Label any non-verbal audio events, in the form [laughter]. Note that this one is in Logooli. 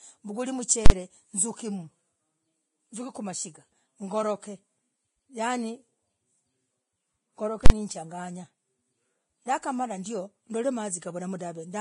mbuguleh, mchelee. zukeem. zukeem. kwamashigah. ngorong [hesitation] yanii, ngorong nee. changanyah, ndakamala, ndioo. ndolee. mazii. gavulahmm, dahvee.